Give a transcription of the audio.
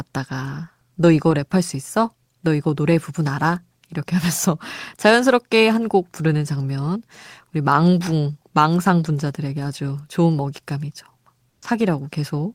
갔다가 너 이거 랩할 수 있어? 너 이거 노래 부분 알아? 이렇게 하면서 자연스럽게 한 곡 부르는 장면. 우리 망붕, 망상 분자들에게 아주 좋은 먹잇감이죠. 사기라고 계속